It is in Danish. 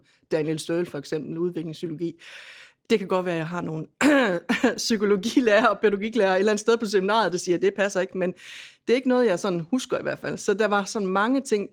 Daniel Støl for eksempel, udviklingspsykologi. Det kan godt være, at jeg har nogle psykologilærer og pædagogiklærer et eller andet sted på seminaret, der siger, at det passer ikke, men det er ikke noget, jeg sådan husker i hvert fald. Så der var sådan mange ting,